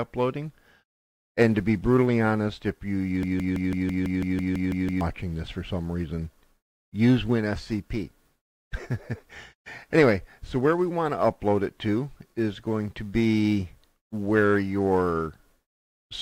uploading. And to be brutally honest, if you use watching this for some reason, use WinSCP. anyway, so where we want to upload it to is going to be where your